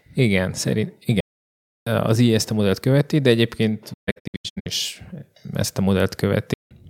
Igen, szerint, igen. eh, az EA ezt a modellt követi, de egyébként az Activision is ezt a modellt követi,